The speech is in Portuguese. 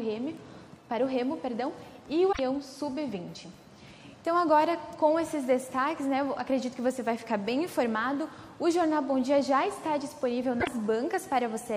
Remo, para o Remo, perdão, e o sub-20. Então agora com esses destaques, né, acredito que você vai ficar bem informado. O jornal Bom Dia já está disponível nas bancas para você